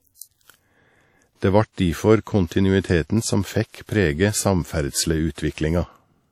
Det vart difor kontinuiteten som fekk prege samferdsleutviklinga.